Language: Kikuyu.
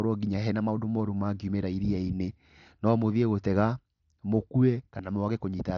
nginya hena maũndũ moru mangiumĩra iria-inĩ, no mũthiĩ gũtega mũkue kana mwage kũnyita